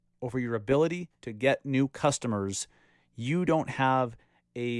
over your ability to get new customers, you don't have a